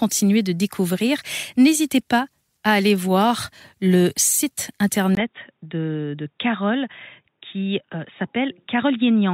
continuer de découvrir. N'hésitez pas à aller voir le site internet de, Carole qui euh, s'appelle Carole Yin Yang,